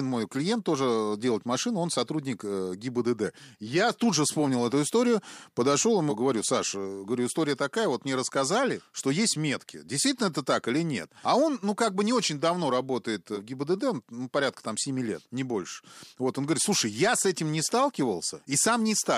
мой клиент тоже делать машину, он сотрудник э, ГИБДД. Я тут же вспомнил эту историю, подошел ему, говорю, Саша, э, говорю, история такая, вот мне рассказали, что есть метки. Действительно это так или нет? А он, ну, как бы не очень давно работает в ГИБДД, ну, порядка там 7 лет, не больше. Вот, он говорит, слушай, я с этим не сталкивался и сам не ставил.